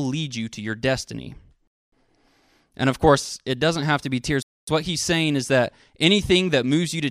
lead you to your destiny." And of course, it doesn't have to be tears. What he's saying is that anything that moves you to